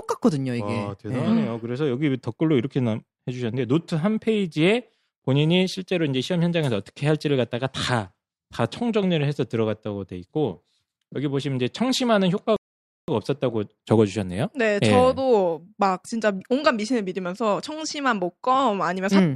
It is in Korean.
똑같거든요. 이게 와, 네. 대단하네요. 네. 그래서 여기 댓글로 이렇게 해주셨는데 노트 한 페이지에 본인이 실제로 이제 시험 현장에서 어떻게 할지를 갖다가 다 다 총정리를 해서 들어갔다고 돼 있고 여기 보시면 이제 청심하는 효과가 없었다고 적어주셨네요. 네, 예. 저도 막 진짜 온갖 미신을 믿으면서 청심한 목검 아니면 사탕,